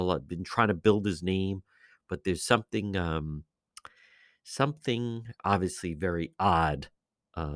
lot been trying to build his name, but there's something um something obviously very odd uh,